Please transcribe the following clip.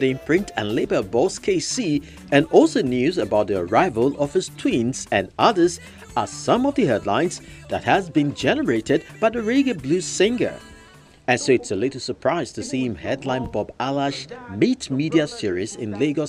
imprint and label boss Kcee and also news about the arrival of his twins and others are some of the headlines that has been generated by the reggae blues singer. And so it's a little surprise to see him headline Bob Alesh Meet Media series in Lagos,